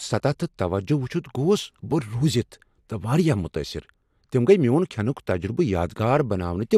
سطح تہٕ توجہ وُچھِتھ گوس بہٕ رُوزِتھ تہ واریاہ متاثر ، تم گیہ میون كھینُك تجربہٕ یادگار بناونہ تہِ